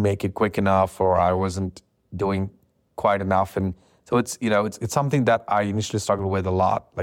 make it quick enough, or I wasn't doing quite enough, and so it's you know it's it's something that I initially struggled with a lot,